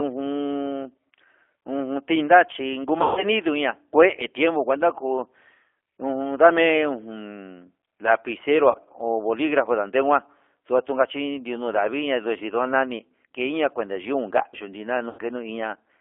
ujun ujun tindachi nguma denidoña kué tiempo cuenta ko'o ujun ndame ujun lapicero ho boligrafo dannguema xuatu kachin diundu ndaviña ndexi ndon ndanii ke inia nduendi yuu nga yuu yuyinano kuenta iña'a